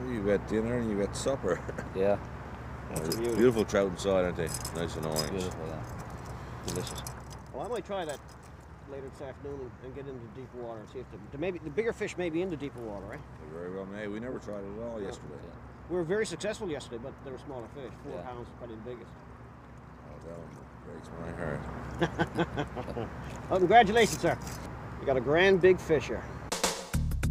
You have got dinner and you have got supper. Yeah. beautiful trout inside, aren't they? Nice and orange. Beautiful, yeah. Delicious. Well, I might try that later this afternoon and get into deeper water and see if the, the maybe the bigger fish may be in the deeper water, right? They very well may. We never tried it at all no. yesterday. Yeah. We were very successful yesterday, but they were smaller fish. Four yeah. pounds, probably the biggest. Oh, that one breaks my heart. well, congratulations, sir. You got a grand big fish here.